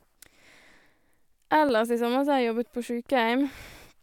Ellers i sommer så har jeg jobbet på sjukeheim,